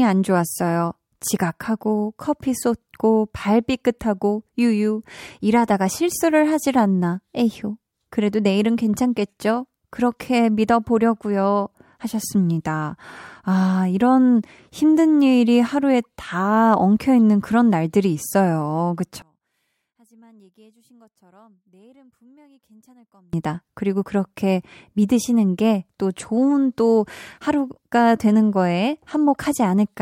안 좋았어요. 지각하고 커피 쏟고 발 삐끗하고 유유 일하다가 실수를 하질 않나 에휴 그래도 내일은 괜찮겠죠? 그렇게 믿어보려고요. 하셨습니다. 아, 이런 힘든 일이 하루에 다 엉켜있는 그런 날들이 있어요. 그쵸? 하지만 얘기해주신 것처럼 내일은 분명히 괜찮을 겁니다. 그리고 그렇게 믿으시는 게 또 좋은 또 하루가 되는 거에 한몫하지 않을까